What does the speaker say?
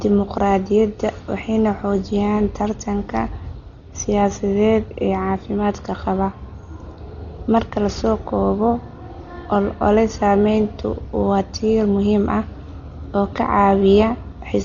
dimuqraadiyadda waxayna xoojiyaan tartanka siyaasadeed ee caafimaadka qaba. Marka la soo koobo, olole sameyntu waa tiir muhiim ah oo ka caawiya